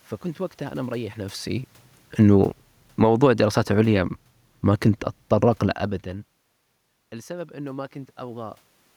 فكنت وقتها انا مريح نفسي انه موضوع دراسات عليا ما كنت اتطرق له ابدا السبب انه ما كنت ابغى